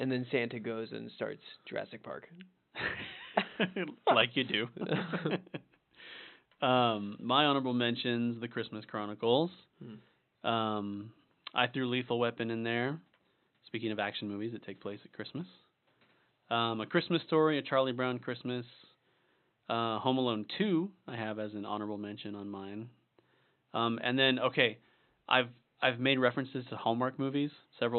and then Santa goes and starts Jurassic Park. like you do. um, my honorable mentions: The Christmas Chronicles. Hmm. Um, I threw Lethal Weapon in there. Speaking of action movies that take place at Christmas, um, A Christmas Story, A Charlie Brown Christmas, uh, Home Alone Two. I have as an honorable mention on mine. Um, and then okay, I've I've made references to Hallmark movies several